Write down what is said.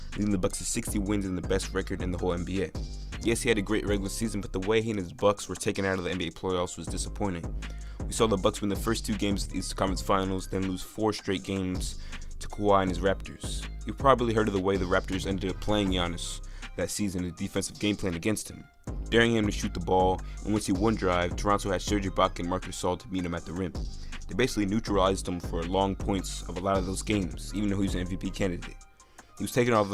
leading the Bucks to 60 wins and the best record in the whole NBA. Yes, he had a great regular season, but the way he and his Bucks were taken out of the NBA playoffs was disappointing. We saw the Bucks win the first two games of the Eastern Conference Finals, then lose four straight games to Kawhi and his Raptors. You probably heard of the way the Raptors ended up playing Giannis that season, the defensive game plan against him, daring him to shoot the ball, and once he one drive, Toronto had Serge Ibaka and Marcus Gasol to meet him at the rim. They basically neutralized him for long points of a lot of those games, even though he was an MVP candidate. He was taken out of the